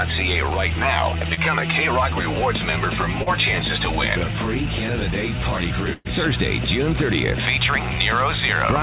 right now and become a Krock Rewards member for more chances to win. The Pre Canada Day Party Cruise. Thursday, June 30th. Featuring Nero Zero. Brought